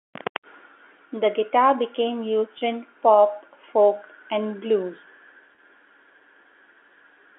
The guitar became used in pop, folk, and blues.